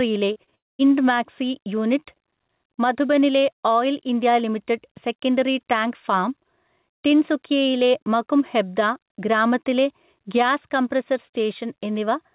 ഇൻഡ്മാക്സി unit, മധുബനിലെ oil India limited secondary tank farm, ടിൻസുകിയയിലെ മകും ഹെബ്ദ ഗ്രാമത്തിലെ ഗ്യാസ് കംപ്രസ്സർ സ്റ്റേഷൻ എന്നിവ